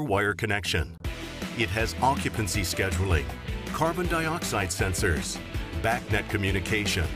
connection. It has occupancy scheduling, carbon dioxide sensors, BACnet communication,